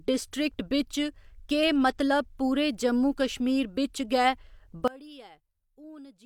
district बिच्च केह् मतलब पूरे जम्मू कश्मीर बिच्च गै बड़ी ऐ हून